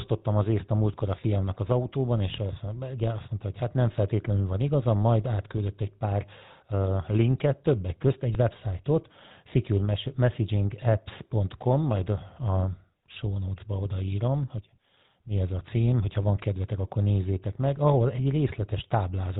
osztottam az észt a múltkor a fiamnak az autóban, és azt mondta, hogy hát nem feltétlenül van igaza, majd átküldött egy pár linket, többek közt egy websájtot, securemessagingapps.com, majd a show notes-ba odaírom, hogy mi ez a cím, hogyha van kedvetek, akkor nézzétek meg, ahol egy részletes táblázat